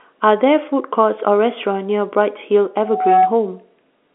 Are There Food Courts Or restaurants near Bright Hill Evergreen Home